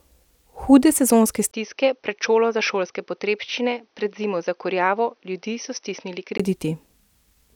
Hude so sezonske stiske, pred šolo za šolske potrebščine, pred zimo za kurjavo, ljudi so stisnili krediti.